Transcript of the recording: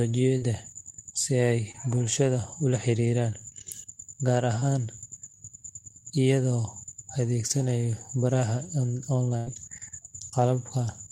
teknolojiyada si ey bulshada ulaxiriiran gaar ahaan iyaga oo adheegsanayo baraha online qalabka